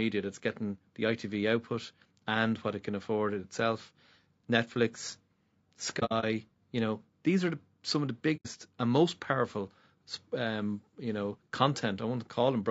Media that's getting the ITV output and what it can afford it itself, Netflix, Sky, you know, these are the, some of the biggest and most powerful, um, you know, content. I won't call them